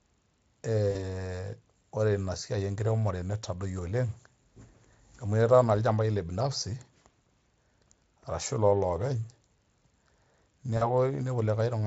ore inasiai enkiremore netadoyie oleng, amu etaa naa ilchambai le binafsi, arashu lolopeny, neeku nepu likae